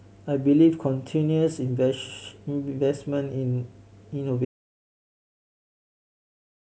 I believe continuous investment in innovation